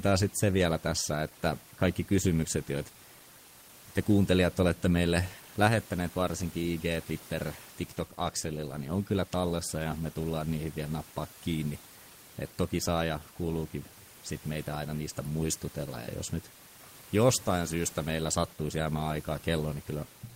sitten se vielä tässä, että kaikki kysymykset, joita te kuuntelijat olette meille lähettäneet varsinkin IG, Twitter, TikTok-akselilla, niin on kyllä tallessa ja me tullaan niihin vielä nappaa kiinni. Et toki saa ja kuuluukin sit meitä aina niistä muistutella ja jos nyt jostain syystä meillä sattuisi jäämään aikaa kello, niin kyllä